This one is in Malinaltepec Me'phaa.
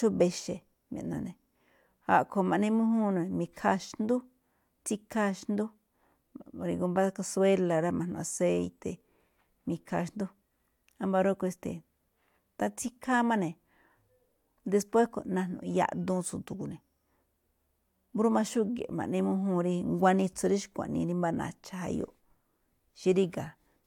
xúba̱ exe̱ me̱ꞌno ne̱. A̱ꞌkhue̱n ma̱ꞌne mújúun ne̱ mi̱khaa xndú, tsikháa xndú ma̱ri̱gu mbá kasuéla̱ ma̱jno̱ aseite̱, mi̱khaa xndú, wámba̱ rúꞌkhue̱n esteeꞌ tatsikháa máꞌ ne̱, después rúꞌkhue̱n najno̱ꞌ yaꞌduun tsu̱du̱u̱ ne̱. Mbrúma xúge̱ꞌ ma̱ꞌne mújúun guanitsu rí xkuaꞌnii mbá nacha̱ jayuꞌ xí ríga̱